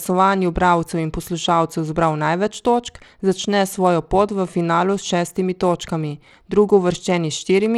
glasovanju bralcev in poslušalcev zbral največ točk, začne svojo pot v finalu s šestimi točkami, drugouvrščeni s štirimi